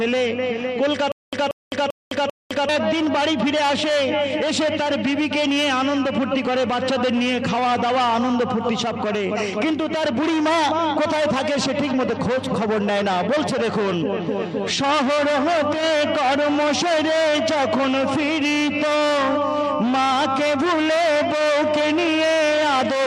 ছেলে কলকাতায় একদিন বাড়ি ফিরে আসে এসে তার বিবিকে নিয়ে আনন্দ ফুর্তি করে বাচ্চাদের নিয়ে খাওয়া দাওয়া আনন্দ ফুর্তি সব করে কিন্তু তার বুড়ি মা কোথায় থাকে সে ঠিক মতো খোঁজ খবর নেয় না বলছে দেখুন শহর হতে কর্মশের ঘরে যখন ফিরিত মাকে ভুলে বউকে নিয়ে আদর